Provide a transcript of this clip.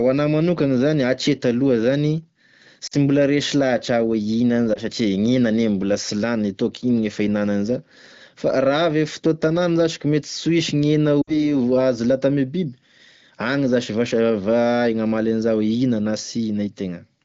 Ho anahy manokagny zany atreto aloa zany mbola resy lahatry aho hoe ihina aniza satria gn'hena ane mbola sy lany etoa k'ino gn'efa ihinana aniza fa raha avy e fotoa tanany zash mety sy hoisy gn'hena hoe azo lata eme biby agny zash vasha hay gn'amaly aniza ihina na sy ihina itegna.